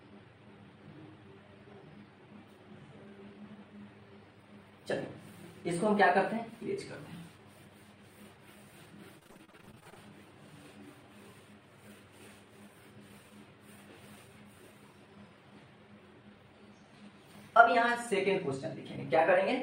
चलिए इसको हम क्या करते हैं इरेज करते हैं अब यहां सेकेंड क्वेश्चन लिखेंगे क्या करेंगे